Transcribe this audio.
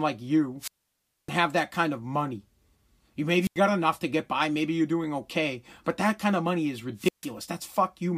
like you have that kind of money. You maybe got enough to get by, maybe you're doing okay, but that kind of money is ridiculous. That's fuck you